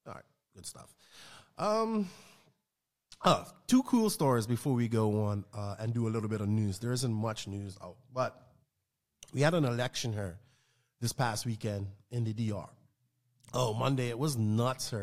all right, good stuff. Um, uh, two cool stories before we go on uh, and do a little bit of news. There isn't much news out, but we had an election here this past weekend in the DR. Oh, Monday it was nuts, sir.